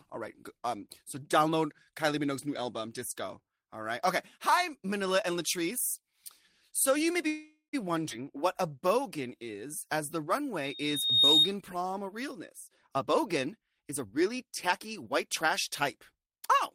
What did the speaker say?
all right um so download kylie minogue's new album disco all right okay hi manila and latrice so you may be wondering what a bogan is as the runway is bogan prom or realness a bogan is a really tacky white trash type Oh,